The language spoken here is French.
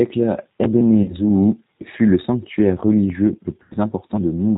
siècles, Erdene Zuu fut le sanctuaire religieux le plus important de Mongolie.